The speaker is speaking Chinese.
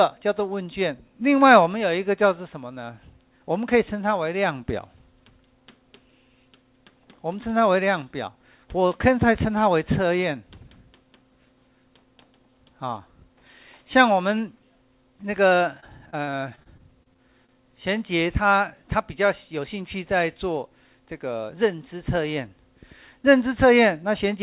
个叫做问卷，另外我们有一个叫做什么呢？我们可以称它为量表。我们称它为量表，我刚才称它为测验，啊，像我们那个呃，贤杰他他比较有兴趣在做这个认知测验，认知测验，那贤